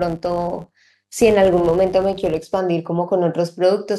pronto... Si en algún momento me quiero expandir como con otros productos,